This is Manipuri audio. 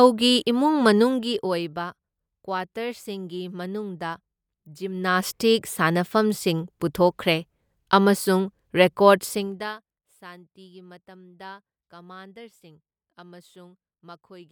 ꯏꯃꯨꯡ ꯃꯅꯨꯡꯒꯤ ꯑꯣꯏꯕ ꯀ꯭ꯋꯥꯇꯔꯁꯤꯡꯒꯤ ꯃꯅꯨꯡꯗ ꯖꯤꯝꯅꯥꯁꯇꯤꯛ ꯁꯥꯅꯐꯝꯁꯤꯡ ꯄꯨꯊꯣꯛꯈ꯭ꯔꯦ ꯑꯃꯁꯨꯡ ꯔꯦꯀꯣꯔꯗꯁꯤꯡꯗ ꯁꯥꯟꯇꯤꯒꯤ ꯃꯇꯝꯗ ꯀꯃꯥꯟꯗꯔꯁꯤꯡ ꯑꯃꯁꯨꯡ ꯃꯈꯣꯏꯒꯤ